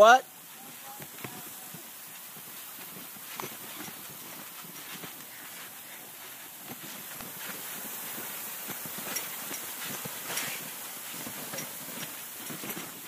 what?